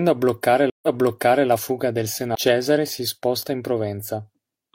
a bloccare la fuga del Senato, Cesare si sposta in Provenza.